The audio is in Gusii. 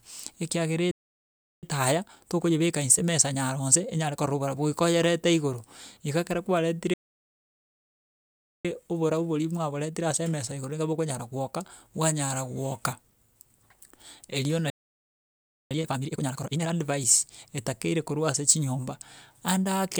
ekiagera etaya tokoyebeka nse mesa nyaro ense enyare korora oborabu, goika oyerete igoro. Iga ekero kwaretire oborabu boria mwaboretire ase emesa igoro iga bokonyara gwoka, bwanyara gwoka. Erio nari efamiri ekonyara korora, eywo nere eadvise etakeire korwa ase chinyomba. Ande ake